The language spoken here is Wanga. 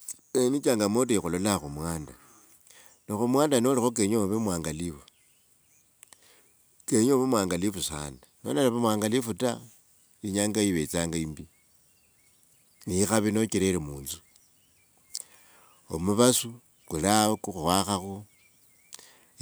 Eyo ni changamoto ya khulola khu mwanda. Ne khu mwanda nolikho kenya ovee mwangalifu, kenya ovee mwangalifu sana. Nolali mwangalifu ta inyanga ivetsanga yimbi. Ni ikhavi nocherere munzu. Omuvasu kuli ao kukhwa khakho